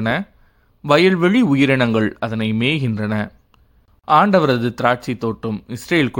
வயல்வெளி உயிரினங்கள் அதனை மேய்கின்றன ஆண்டவரது திராட்சை தோட்டம் இஸ்ரேல்